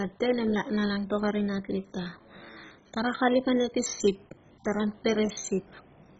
de, nemla, nala antok a ri natlik ta, "tara kalip ane ti sip taran tere sip".